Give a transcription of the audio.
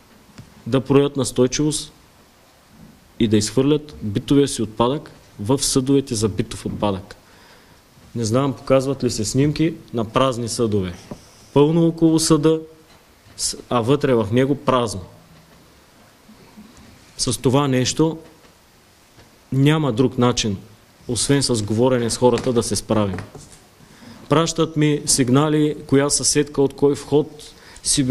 да проявят настойчивост и да изхвърлят битовия си отпадък в съдовете за битов отпадък. Не знам, показват ли се снимки на празни съдове. Пълно около съда, а вътре в него празно. С това нещо няма друг начин, освен с говорене с хората, да се справим. Пращат ми сигнали, коя съседка от кой вход си